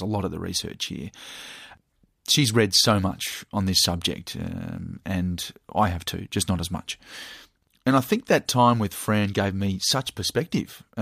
a lot of the research here. She's read so much on this subject, um, and I have too, just not as much. And I think that time with Fran gave me such perspective,